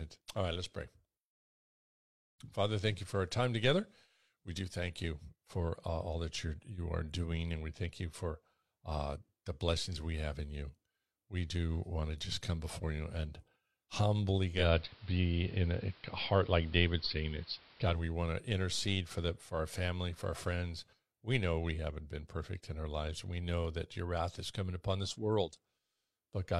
All right, let's pray. Father, thank you for our time together. We do thank you for uh, all that you're, you are doing, and we thank you for uh, the blessings we have in you. We do want to just come before you and humbly, God, be in a heart like David saying it's God, we want to intercede for the for our family, for our friends, we know we haven't been perfect in our lives. We know that your wrath is coming upon this world. But God,